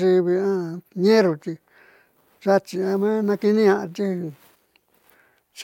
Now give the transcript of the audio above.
ayiivi a ñerruti ya'axi naakiiniña'ati xi